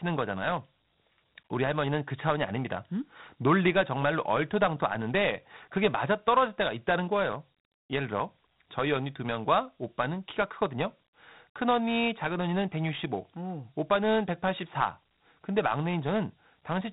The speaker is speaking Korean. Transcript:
거잖아요. 우리 할머니는 그 차원이 아닙니다. 음? 논리가 정말로 얼토당토 아는데 그게 맞아 떨어질 때가 있다는 거예요. 예를 들어 저희 언니 두 명과 오빠는 키가 크거든요. 큰 언니, 작은 언니는 165, 오. 오빠는 184. 근데 막내인 저는 당시